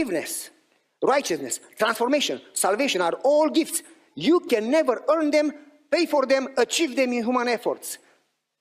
Forgiveness, righteousness, transformation, salvation are all gifts you can never earn them, pay for them, achieve them in human efforts.